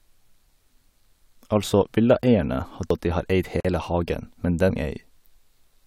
Altså, villaeierne har at de har eid hele hagen, men gang ei.